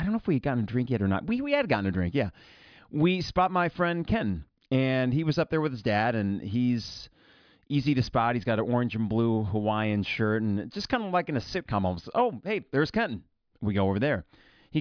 don't know if we had gotten a drink yet or not. We, we had gotten a drink, yeah. We spot my friend Ken, and he was up there with his dad, and he's easy to spot. He's got an orange and blue Hawaiian shirt, and just kind of like in a sitcom almost. Oh, hey, there's Ken. We go over there. He